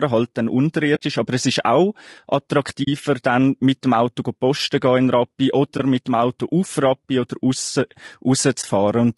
halt dann unterirdisch, aber es ist auch attraktiver dann mit dem Auto posten gehen in Rappi oder mit dem Auto auf Rappi oder raus, raus zu fahren. Und